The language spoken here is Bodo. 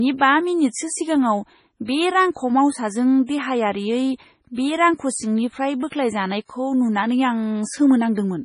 बा मिनिटसो सिगाङाव बे रांख' मावसाजों देहायारियै बे रांख' सिंनिफ्राय बोख्लायजानायखौ नुनानै आं सोमोनांदोंमोन!